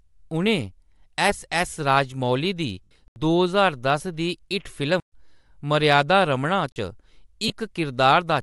उʼनें एस.एस. राजमौली दी दो ज्हार दस दी हिट फिल्म मर्यादा रमन्ना च इक किरदार दा